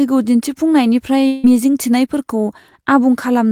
फैगौ दिन्थिफुंनायनिफ्राय मिजिं थिनायफोरखौ आबुं खालामनो